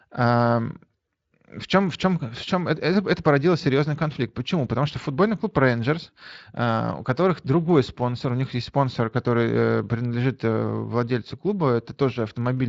эм, в чем, в чем, в чем это, это породило серьезный конфликт. Почему? Потому что футбольный клуб Рейнджерс, у которых другой спонсор, у них есть спонсор, который принадлежит владельцу клуба, это тоже автомобильный